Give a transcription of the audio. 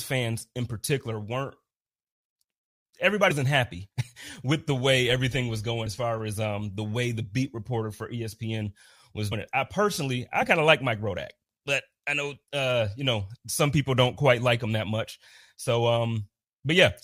fans in particular weren't everybody wasn't happy with the way everything was going as far as um, the way the beat reporter for ESPN was doing it. I personally, I kind of like Mike Rodak, but I know uh, you know some people don't quite like him that much. So um, but yeah,